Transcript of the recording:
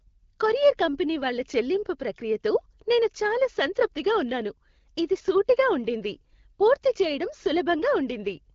Courier company వాళ్ళ చెల్లింపు ప్రక్రియతో నేను చాలా సంతృప్తిగా ఉన్నాను. ఇది సూటిగా ఉండింది, పూర్తి చేయడం సులభంగా ఉండింది.